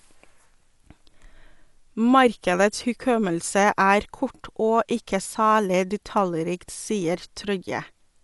- Markedets hukommelse er kort og ikke særlig detaljrikt, sier Troye.